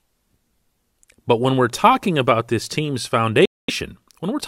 But when we're talking about this team's foundation, when we're